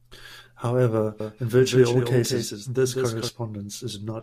However, in virtually all cases, this correspondence is not